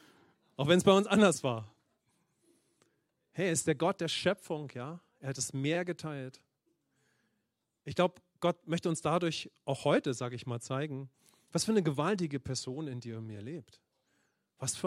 Auch wenn es bei uns anders war. Hey, ist der Gott der Schöpfung, ja? Er hat das Meer geteilt. Ich glaube, Gott möchte uns dadurch auch heute, sage ich mal, zeigen, was für eine gewaltige Person in dir und mir lebt. Was für